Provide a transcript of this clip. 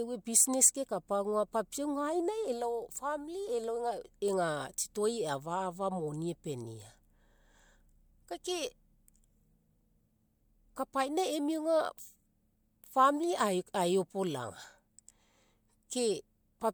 keue business kekapa auga, papiau gaina elao, famili elao ega tsitoai eafafa moni epenia. Kai ke kapaina emia auga famili aeopolaga, ke